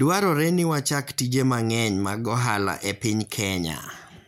Dwarore ni wachak tije mang'eny mag ohala e piny Kenya.